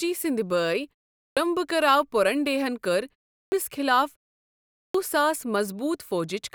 سٕندۍ بٲے ترمبکراؤ پوٗرنڈرے ہن کٔر أمِس خِلاف ساس مضبوٗط فوجٕچ